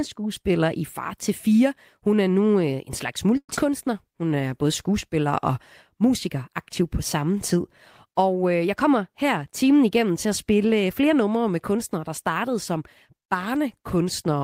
barneskuespiller i Far til 4. Hun er nu øh, en slags multikunstner. Hun er både skuespiller og musiker aktiv på samme tid. Og øh, jeg kommer her timen igennem til at spille øh, flere numre med kunstnere, der startede som barnekunstnere